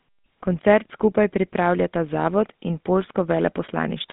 Koncert skupaj pripravljata zavod in poljsko veleposlaništvo.